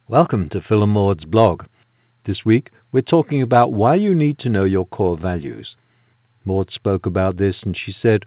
Welcome to Phil Maud's blog. This week, we're talking about why you need to know your core values. Maud spoke about this and she said,